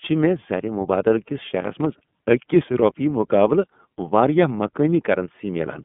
چھ مےٚ زر مبادلہ کس شرحس منٛز أکس روپیہ مقابلہ واریاہ مقٲمی کرنسی میلان